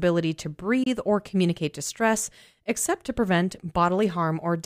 ability to breathe or communicate distress, except to prevent bodily harm or